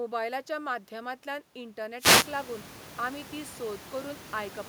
मोबायलाच्या माध्यमांतल्यान, इण्टनॅटाक लागून आमी तीं सोद करून आयकपाक